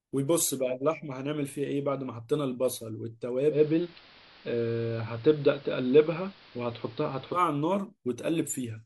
ويبص بقى اللحمه هنعمل فيها ايه بعد ما حطينا البصل والتوابل آه، هتبدأ تقلبها وهتحطها هتحطها على النار وتقلب فيها